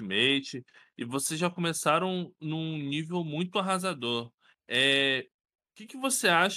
Ultimate, e vocês já começaram num nível muito arrasador. É, eh, o que, que você acha